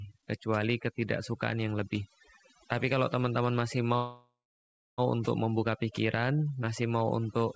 kecuali ketidaksukaan yang lebih. Tapi kalau teman-teman masih mau untuk membuka pikiran, masih mau untuk